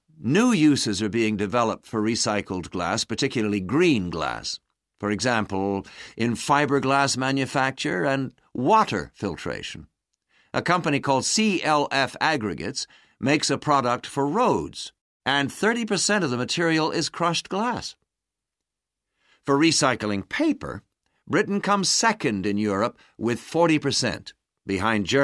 new uses are being developed for recycled glass, particularly green glass for example, in fiberglass manufacture and water filtration. A company called CLF Aggregates makes a product for roads, and 30% of the material is crushed glass. For recycling paper, Britain comes second in Europe with 40%, behind